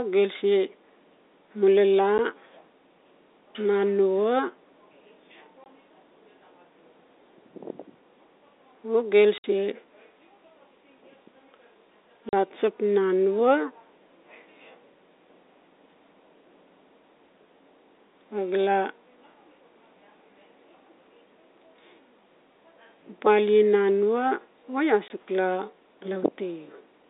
gelse mula laa nanua o gelse laa tsap nanua o gala papali nanua o iaa suk laa lauteng